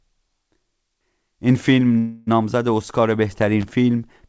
این فیلم نامزد اسکار بهترین فیلم،